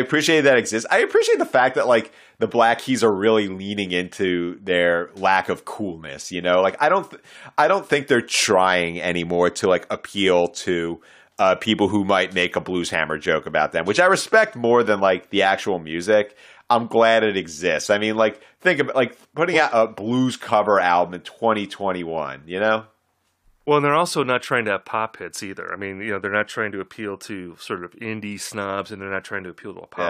appreciate that exists. I appreciate the fact that like the Black Keys are really leaning into their lack of coolness. You know, like I don't, th- I don't think they're trying anymore to like appeal to uh, people who might make a blues hammer joke about them, which I respect more than like the actual music. I'm glad it exists. I mean, like think about like putting out a blues cover album in 2021. You know. Well, and they're also not trying to have pop hits either. I mean, you know, they're not trying to appeal to sort of indie snobs, and they're not trying to appeal to a pop